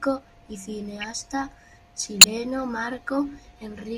y cineasta chileno Marco